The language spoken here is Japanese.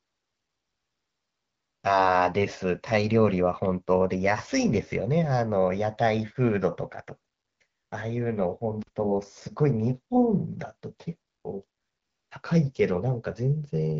ああです。タイ料理は本当で安いんですよね。あの、屋台フードとかと。ああいうの本当すごい日本だと結構高いけど、なんか全然、